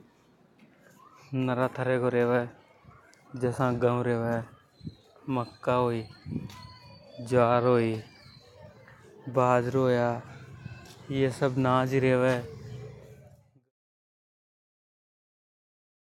नरा तरह को रेवे जसा गव रेवे मक्का होई ज्वार होई बजारों हो यो। ये सब नाज रेवे गवा की आपन गव ये पिस